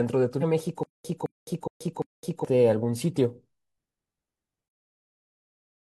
dentro de tu a México, visitaste algún sitio.